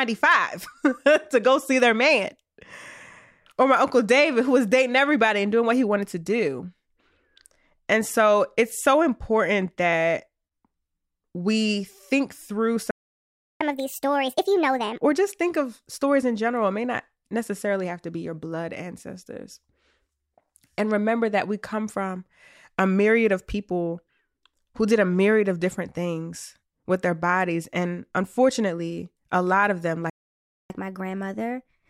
95 to go see their man. Or my uncle David who was dating everybody and doing what he wanted to do. And so it's so important that we think through some of these stories if you know them or just think of stories in general it may not necessarily have to be your blood ancestors. And remember that we come from a myriad of people who did a myriad of different things with their bodies. And unfortunately, a lot of them, like my grandmother,